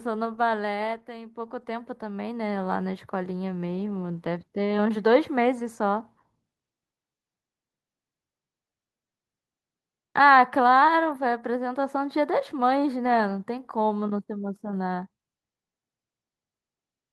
no balé tem pouco tempo também, né? Lá na escolinha mesmo, deve ter uns dois meses só. Ah, claro, foi a apresentação do Dia das Mães, né? Não tem como não se emocionar.